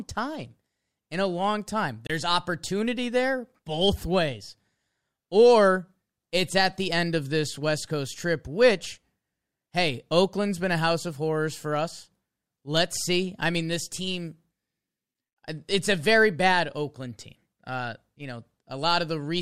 time. In a long time. There's opportunity there both ways. Or it's at the end of this West Coast trip, which, hey, Oakland's been a house of horrors for us. Let's see. I mean, this team, it's a very bad Oakland team. Uh, you know, a lot of the recent